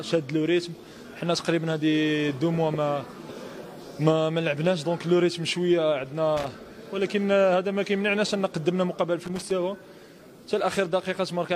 شاد لو ريتم حنا تقريبا هذه دو موا ما ما, ما لعبناش دونك لو ريتم شويه عندنا ولكن هذا ما كيمنعناش ان قدمنا مقابله في المستوى حتى الاخير دقيقه تمرك